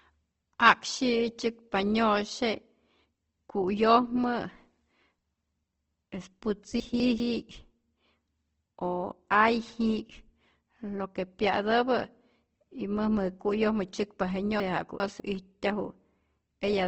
A'ksyi'i tzyäkpa nyo'se ku'yojmä, es putziji'k o ayji'k, lo que pya'täpä y mäjmä ku'yojmä tzyäkpa je nyo'se' ja'ku ijtyaju